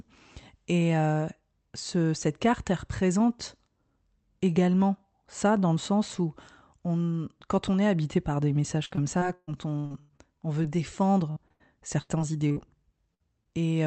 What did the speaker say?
Et euh, cette carte, elle représente également ça dans le sens où quand on est habité par des messages comme ça, quand on, veut défendre certains idéaux, et